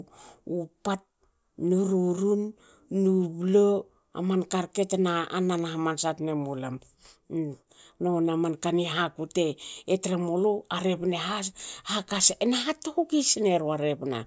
u pat. nu rurun. nu blo. aman karke tna a nan hamansa tne mulam. Nonia manka ni haku te tremulu a rebna na hatogis nerua rebna